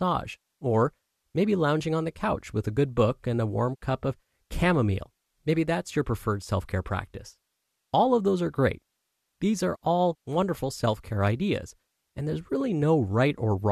massage, or maybe lounging on the couch with a good book and a warm cup of chamomile. Maybe that's your preferred self care practice. All of those are great. These are all wonderful self care ideas and there's really no right or